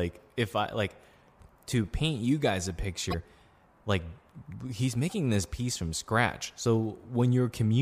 Like if I like to paint you guys a picture, like he's making this piece from scratch. So when you're